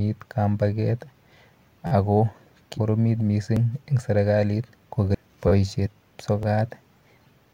kampaket ako kikokoromit mising eng serekalit kokirinda boishetap sokat